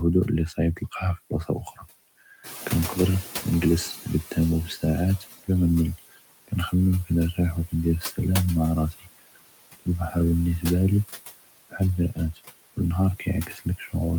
א־להדוא ללי צעיב תלקאה פי בלאצ'ה אוח'רא, כנקד̣ר נגלס קדאמו ב־סאעאת בלא מא נמּל, כנח'מם כנרג'ע ונדיר א־לסלאם מע ראסי, אלבחר באלניסבה לי בחאל אלמרא, כל נהאר יעכּס לכ שעור